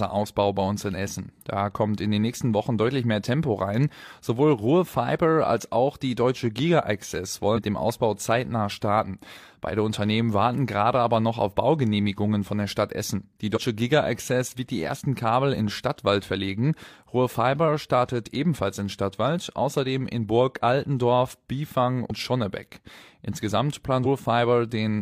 bei uns in Essen. Da kommt in den nächsten Wochen deutlich mehr Tempo rein. Sowohl Ruhr Fiber als auch die deutsche Giga Access wollen mit dem Ausbau zeitnah starten. Beide Unternehmen warten gerade aber noch auf Baugenehmigungen von der Stadt Essen. Die deutsche Giga Access wird die ersten Kabel in Stadtwald verlegen. Ruhr Fiber startet ebenfalls in Stadtwald, außerdem in Burg Altendorf, Bief Liefang und Schonnebeck. Insgesamt plant Ruhrfiber den